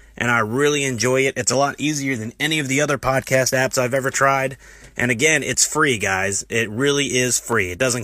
and I really enjoy it. It's a lot easier than any of the other podcast apps I've ever tried. And again, it's free, guys. It really is free, it doesn't